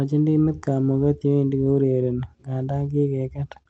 ikochin timit kamuget ye wendi kourereni nganda kikiker